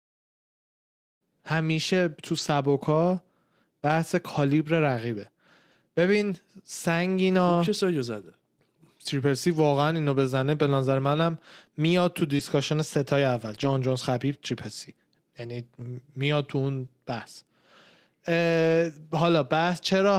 همیشه بحثه همیشه تو سبکا بحث کالیبر رقیبه ببین سنگینا چه زده تریپل سی واقعا اینو بزنه به نظر منم میاد تو دیسکاشن ستای اول جان جونز خبیب تریپل سی یعنی میاد تو اون بحث حالا بحث چرا